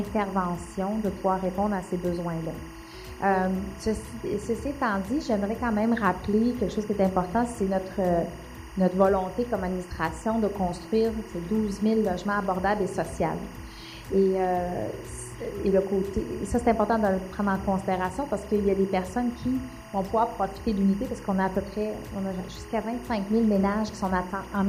intervention de pouvoir répondre à ces besoins-là. Ceci, ceci, étant dit, j'aimerais quand même rappeler quelque chose qui est important, c'est notre notre volonté comme administration de construire ces 12 000 logements abordables et sociaux. Euh, et, le côté, et ça c'est important de le prendre en considération parce qu'il y a des personnes qui vont pouvoir profiter d'unité parce qu'on a à peu près, on a jusqu'à 25 000 ménages qui sont en